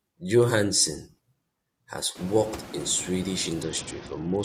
Johansson has worked in Swedish industry for most